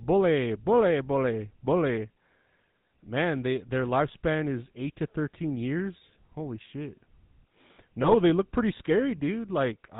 bully bully bully bully man they their lifespan is 8 to 13 years holy shit no they look pretty scary dude like